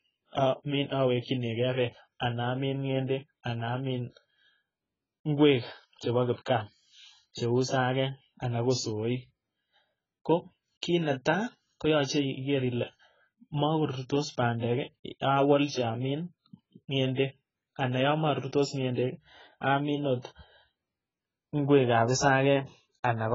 awekyin ge beek, ana amin ng'endek, ana amin ngwek chepo kipkaa cheu isakek anan ko isoik, ko kit netai koyoche iger ile mokorurtos bandek awolchi amin ng'endek ana yon morurtos ng'endek, ami ot ngwekab isakek ala